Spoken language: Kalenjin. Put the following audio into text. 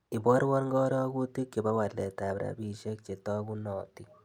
Iborwon karogutik chebo waletab rabisyek che tagunootin